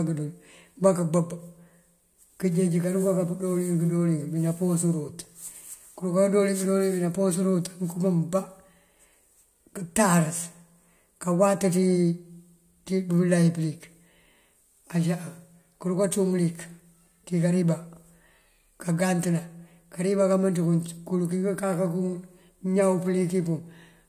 këdoolink bína poos urúuţ. Këruka kadoolink këdoolink bína poos urúuţ akëma mëmbá këtarës kawat ţí ţí bëlay pëlik acá kêruka ţú mëlik ţí kariba kagantëna. Kariba kamënţ kuŋ kul kí këkaka kuŋ ñaw pëliki puŋ